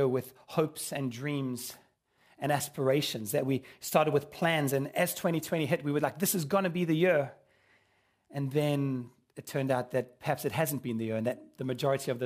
with hopes and dreams and aspirations, that we started with plans. And as 2020 hit, we were like, this is going to be the year. And then it turned out that perhaps it hasn't been the year and that the majority of